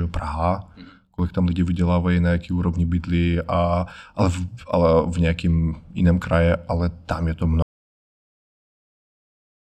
Praha, hmm. kolik tam lidi vydělávají, na jaký úrovni bydlí, a, ale, v, ale v nějakém jiném kraje, ale tam je to mnohem,